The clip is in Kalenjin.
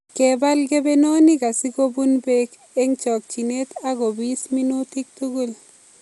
Kebal kebenonik asikobun Bek eng chokchinet akobis minutik tugul